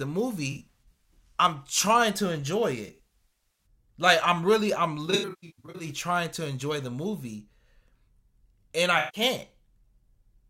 movie, I'm trying to enjoy it. Like I'm really, I'm literally, really trying to enjoy the movie, and I can't.